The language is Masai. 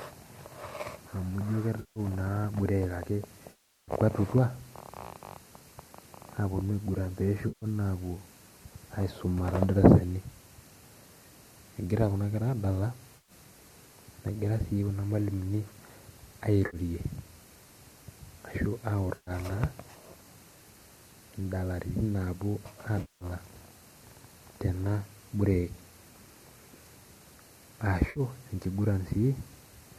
amu ino kitau na burek ipangutua aiguran na peshuko aiguran tondarasani egira kuna kera adala negira sinche irmalimulini airorie ashu autaa na nkatitin napuo adala enaburek ashu enkiguran si